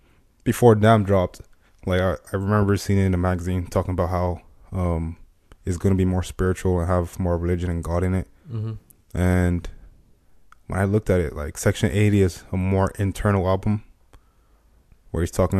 before Damn dropped. Like I, I remember seeing it in a magazine talking about how um it's gonna be more spiritual and have more religion and God in it, mm-hmm. and when I looked at it, like Section 80 is a more internal album where he's talking